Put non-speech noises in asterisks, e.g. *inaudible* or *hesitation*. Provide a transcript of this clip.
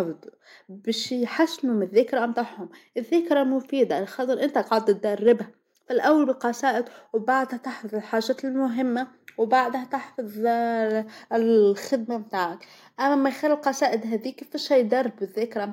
يحفظو، باش يحسنو من الذاكره متاعهم، الذاكره مفيده علاخاطر أنت قاعد دربها، في الأول بالقصائد وبعدها تحفظ الحاجات المهمه وبعدها تحفظ *hesitation* الخدمة متاعك، أما من غير القصائد هاذيك كيفاش راهي تدرب الذاكره